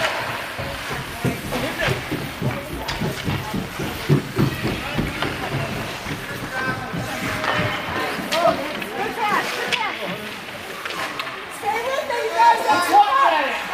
got it.